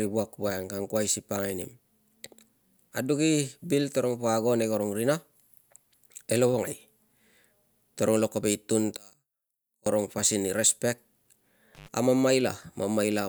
ri wuak woiang ka angkuai si pakangai nim. Aduk i bil tarung po ago nei karung rina e lovongai, toro lo kovek i tun ta karong pasin i rispek, a mamaila mamaila